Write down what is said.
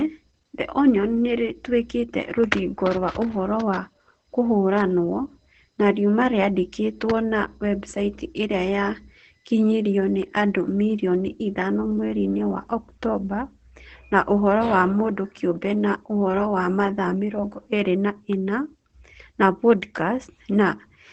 The Onion nĩ rĩtuĩkĩte rũthingo rwa ũhoro wa kũhũranwo, na riuma rĩandĩkĩtwo, na webusaiti ĩrĩa yakinyĩirio nĩ andũ mirioni ithano mweri-inĩ wa Oktomba, na ũhoro wa mũndũ kĩũmbe, na ũhoro wa mathaa mĩrongo ĩĩrĩ na ĩna , na podcast, na